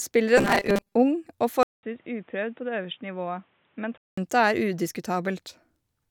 Lyon-spilleren er ung og forholdsvis uprøvd på det øverste nivået, men talentet er udiskutabelt.